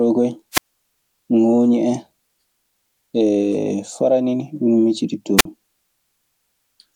koye, ngonŋi hen, farani ni dun micittitomi.